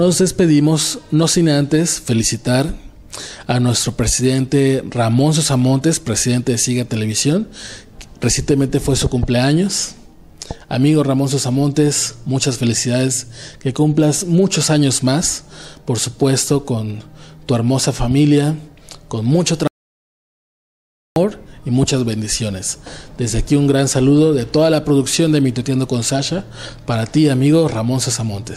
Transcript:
Nos despedimos, no sin antes felicitar a nuestro presidente Ramón Sosamontes, presidente de Siga Televisión. Recientemente fue su cumpleaños. Amigo Ramón Sosamontes, muchas felicidades, que cumplas muchos años más, por supuesto, con tu hermosa familia, con mucho amor y muchas bendiciones. Desde aquí un gran saludo de toda la producción de Mi Tutiendo con Sasha para ti, amigo Ramón Sosamontes.